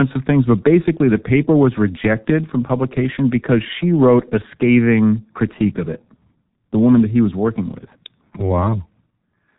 of things, but basically the paper was rejected from publication because she wrote a scathing critique of it, the woman that he was working with. Wow.